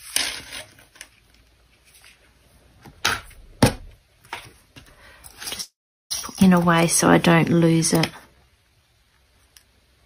Just put pen away so I don't lose it.